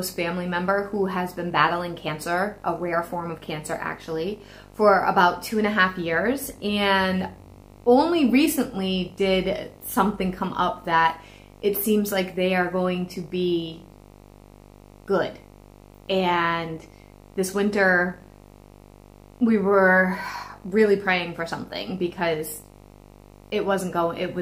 family member who has been battling cancer, a rare form of cancer actually, for about two and a half years. And only recently did something come up that it seems like they are going to be good. And this winter, we were really praying for something because it wasn't going, it